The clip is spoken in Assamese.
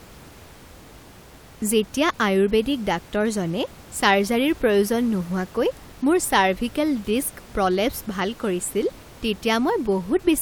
যেতিয়া আয়ুৰ্বেদিক ডাক্তৰজনে ছাৰ্জাৰীৰ প্ৰয়োজন নোহোৱাকৈ মোৰ চাৰ্ভিকেল ডিস্ক প্ৰলেপ্স ভাল কৰিছিল তেতিয়া মই বহুত বেছি